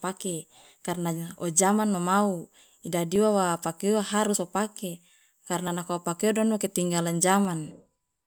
pake karna ozaman ma mau idadi uwa wa pake uwa harus wa pake karna nako wa pake uwa don wo ketinggalan zaman.